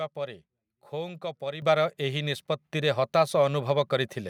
ପରେ ଖୋଙ୍କ ପରିବାର ଏହି ନିଷ୍ପତ୍ତିରେ ହତାଶ ଅନୁଭବ କରିଥିଲେ